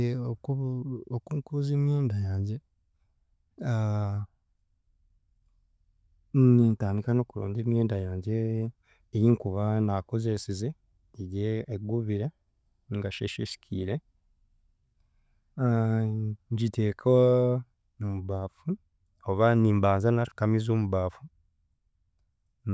oku- okunkozya emyenda yangye, nintandika n’okuronda emyanda yangye ei nkuba naakozeesize egi egubire ningashi eshishikiire, ngiteeka omu baafu oba nimbanza naashuka amiizi omu baafu